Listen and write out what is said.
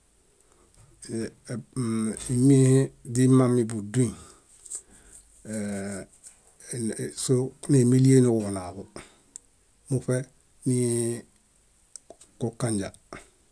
Ímiehe źimami buduñ, sóneemelia niġunaaḃo muṗe niikukanja